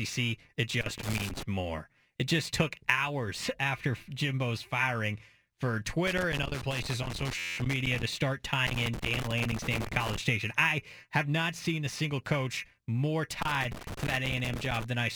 SEC, it just means more. It just took hours after Jimbo's firing for Twitter and other places on social media to start tying in Dan Lanning's name to College Station. I have not seen a single coach more tied to that A&M job than I